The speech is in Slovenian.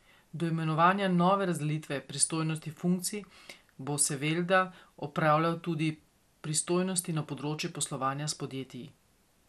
Do imenovanja nove razdelitve pristojnosti funkcij bo Sevelda opravljal tudi pristojnosti na področju poslovanja s podjetij.